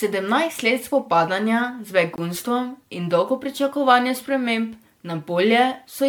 Sedemnajst let spopadanja z begunstvom in dolgo pričakovanje sprememb na bolje so